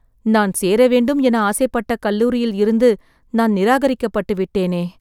நான் சேர வேண்டும் என ஆசைப்பட்ட கல்லூரியில் இருந்து நான் நிராகரிக்க பட்டுவிட்டேனே!